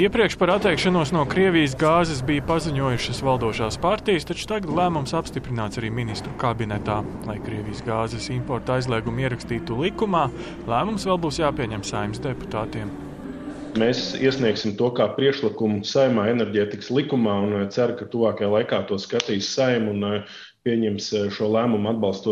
Iepriekš par atteikšanos no Krievijas gāzes bija paziņojušas valdošās partijas, taču tagad lēmums apstiprināts arī ministru kabinetā. Lai Krievijas gāzes importa aizliegumu ierakstītu likumā, lēmums vēl būs jāpieņem saimnes deputātiem. Mēs iesniegsim to kā priekšlikumu saimā enerģētikas likumā un eh, ceru, ka tuvākajā laikā to skatīs saima un eh, pieņems eh, šo lēmumu atbalstot